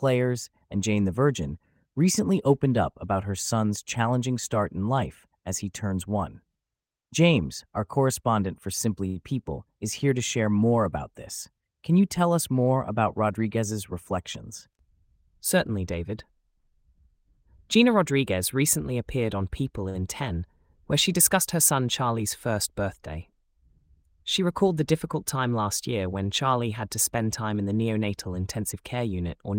Players and Jane the Virgin, recently opened up about her son's challenging start in life as he turns one. James, our correspondent for Simply People, is here to share more about this. Can you tell us more about Rodriguez's reflections? Certainly, David. Gina Rodriguez recently appeared on People in 10, where she discussed her son Charlie's first birthday. She recalled the difficult time last year when Charlie had to spend time in the neonatal intensive care unit, or